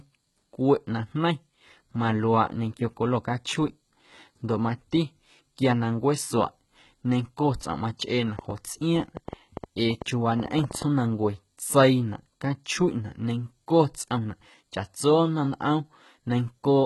cweꞌ najneiⁿ maluaaꞌ ñequio colo cachuiꞌ ndoꞌ mati quia na ncueesuaꞌ neiⁿnco tsꞌomꞌ machꞌeenaꞌ joꞌ tsꞌiaaⁿꞌ ee chawaañꞌeⁿ tsjoomnancue tseiinaꞌ, cachuiꞌnaꞌ, neiⁿnco tsꞌomnaꞌ chaꞌtso nnom nꞌoom neiⁿncooꞌ